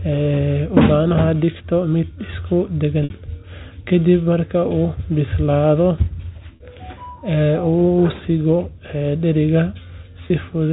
laganadigto mid iskusiman, kadib marka uu bisladho, uu sigo diriga si fudhed